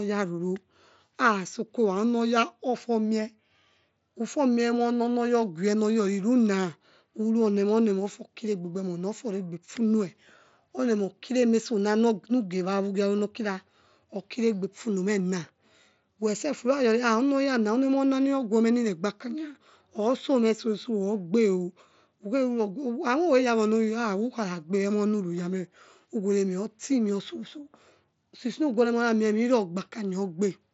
araso kowa onaya ofomie udonie emo nonoya gue noryori runa uronie moh onie emofo kire gbegenoria ofo regbe funor onemokiremeso na nugewa wugiro nokira ogene gefunomena mesefu who ragori onoyana oniemona niro geome miregbakanya osome soso ogbeo who keruro ami who rawa onoya ha hakhawagbeo oniemomeruya abuwere meh otirue ruososo since nugue oniemora mie mie ogbe.